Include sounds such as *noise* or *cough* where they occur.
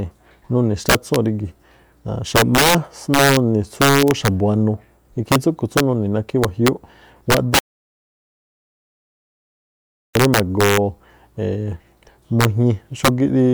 nuni̱ xtátsúu̱n rígi̱. *hesitation* más nuni̱ tsú xa̱bua̱nuu ikhin tsúꞌkhu̱ tsú nini̱ nákhí wajiúúꞌ, wáꞌdáa̱ murí ma̱goo *hesitation* mujñi xógíꞌ rí